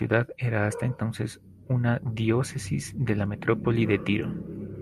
ciudad era hasta entonces una diócesis de la Metrópoli de Tiro.